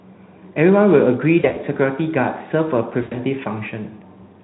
everyone will agree that security guards serve a preventive function